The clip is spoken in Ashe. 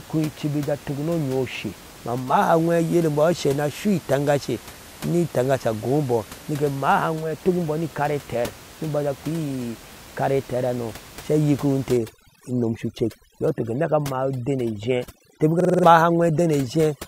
kui ichibi aje atuk no oyooh oshe ma maaha aweeh oyere emboo sa serna shu itengashe, ni tengha a ghomboo nike mahe aweeh ke tukunboo ni kare eter ni imboo aje kwi ikare eter hanoo, sa yikihmte umomshucek iyoo tuk ke neke ezee